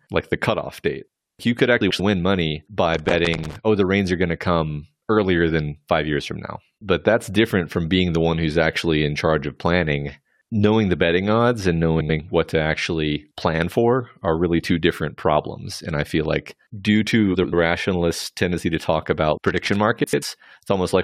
like the cutoff date. You could actually win money by betting, oh, the rains are going to come earlier than five years from now. But that's different from being the one who's actually in charge of planning. Knowing the betting odds and knowing what to actually plan for are really two different problems. And I feel like, due to the rationalist tendency to talk about prediction markets, it's almost like